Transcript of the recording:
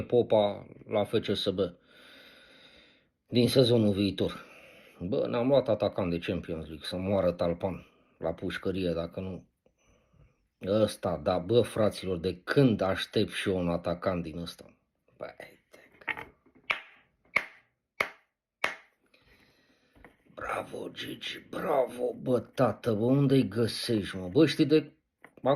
Popa la FCSB. Din sezonul viitor. Bă, ne-am luat atacant de Champions League, să moară Talpan la pușcărie, dacă nu. Ăsta, da, bă, fraților, de când aștept și eu un atacant din ăsta? Băi, Bravo, Gigi, bravo, bă, tată, bă, unde-i găsești, mă? Bă, știi de... Acum